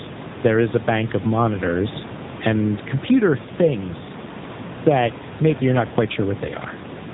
there is a bank of monitors and computer things that maybe you're not quite sure what they are.